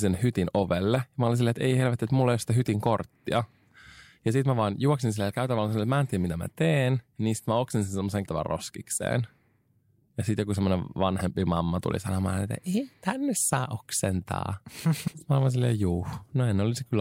sen hytin ovelle. Ja mä olin silleen, että ei helvetti, että mulla ei ole sitä hytin korttia. Ja sitten mä vaan juoksin silleen käytävällä silleen, että mä en tiedä mitä mä teen. Niin sitten mä oksin sen semmoisen käytävän roskikseen. Ja sitten joku semmoinen vanhempi mamma tuli sanomaan, että ei tänne saa oksentaa. mä olin silleen, juu, no en olisi kyllä